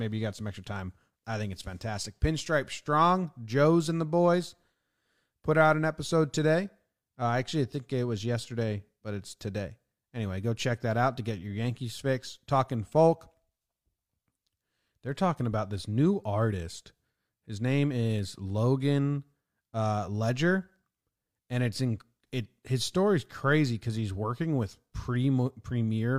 maybe you got some extra time. I think it's fantastic. Pinstripe Strong, Joe's and the boys put out an episode today. Uh, actually, I think it was yesterday, but it's today. Anyway, go check that out to get your Yankees fix. Talking Folk. They're talking about this new artist. His name is Logan uh, Ledger, and it's in it. His story's crazy because he's working with pre premier